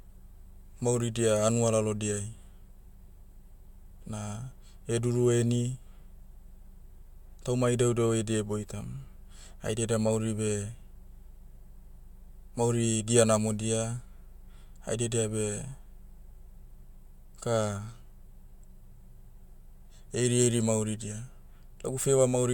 mauridia hanua lalodiai, na, heduru heni, tauma idaudau ediai boitam. Haidedia mauri beh, mauri, dia namodia, haidedia beh, ka, heirieiri mauridia. Lagu feiva mauridia